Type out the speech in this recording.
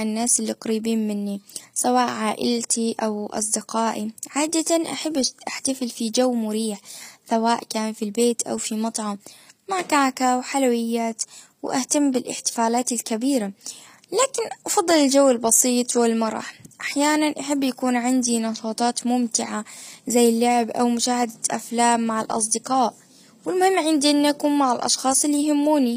الناس اللي قريبين مني. سواء عائلتي او اصدقائي. عادة احب احتفل في جو مريح. سواء كان في البيت او في مطعم. مع كعكة وحلويات. واهتم بالاحتفالات الكبيرة. لكن افضل الجو البسيط والمرح احيانا أحب يكون عندي نشاطات ممتعة زي اللعب او مشاهدة افلام مع الاصدقاء والمهم عندي اني اكون مع الاشخاص اللي يهموني.